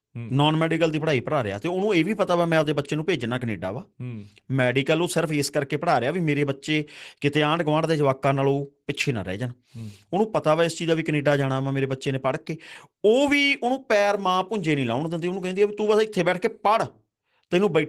non medical ਦੀ ਪੜ੍ਹਾਈ ਪੜਾ ਰਿਹਾ ਤੇ ਉਹਨੂੰ ਇਹ ਵੀ ਪਤਾ ਵਾ ਮੈਂ ਆਪਦੇ ਬੱਚੇ ਨੂੰ ਭੇਜਣਾ ਕੈਨੇਡਾ ਵਾ ਮੈਡੀਕਲ ਉਹ ਸਿਰਫ ਇਸ ਕਰਕੇ ਪੜਾ ਰਿਹਾ ਵੀ ਮੇਰੇ ਬੱਚੇ ਕਿਤੇ ਆਂਡ ਗਵਾਂਡ ਦੇ ਜਵਾਕਾਂ ਨਾਲੋਂ ਪਿੱਛੇ ਨਾ ਰਹਿ ਜਾਣ ਉਹਨੂੰ ਪਤਾ ਵਾ ਇਸ ਚੀਜ਼ ਦਾ ਵੀ ਕੈਨੇਡਾ ਜਾਣਾ ਵਾ ਮੇਰੇ ਬੱਚੇ ਨੇ ਪੜ੍ਹ ਕੇ ਉਹ ਵੀ ਉਹਨੂੰ ਪੈਰ ਮਾਂ ਪੁੰਜੇ ਨਹੀਂ ਲਾਉਣ ਦਿੰਦੀ ਉਹਨੂੰ ਕਹਿੰਦੀ ਆ ਵੀ ਤੂੰ ਬਸ ਇੱਥੇ ਬੈਠ ਕੇ ਪੜ੍ਹ ਤੈਨੂੰ ਬੈਠੇ